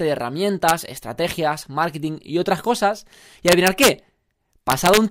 de herramientas, estrategias, marketing y otras cosas. Y adivinar qué, pasado un